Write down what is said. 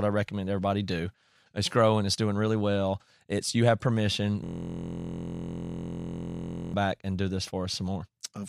I recommend everybody do. It's growing. It's doing really well it's You Have Permission with back and do this for us some more. Of